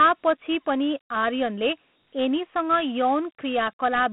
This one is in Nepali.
विवाहपछि पनि आर्यनले एनीसँग यौन क्रियाकलाप